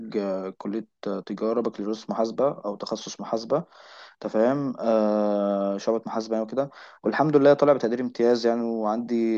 آه، كليه آه، تجاره بكالوريوس محاسبه او تخصص محاسبه انت فاهم آه شعبة محاسبة يعني وكده والحمد لله طالع بتقدير امتياز يعني وعندي